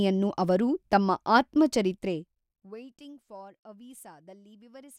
ಅವರು ತಮ್ಮ ಆತ್ಮಚರಿತ್ರೆ ‘ವೈಟಿಂಗ್ ಫಾರ್ ಎ ವೀಸಾ’ದಲ್ಲಿ